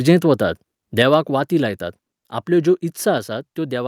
इगर्जेंत वतात, देवाक वाती लायतात, आपल्यो ज्यो इत्सा आसात त्यो देवाक